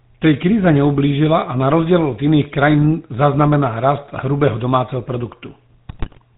Tej kríza neublížila a na rozdiel od iných krajín zaznamená rast hrubého domáceho produktu.